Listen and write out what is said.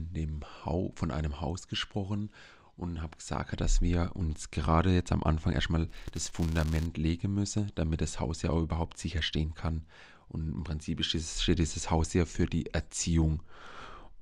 dem ha von einem Haus gesprochen und habe gesagt, dass wir uns gerade jetzt am Anfang erstmal das Fundament legen müssen, damit das Haus ja auch überhaupt sicher stehen kann. Und im Prinzip steht dieses Haus ja für die Erziehung.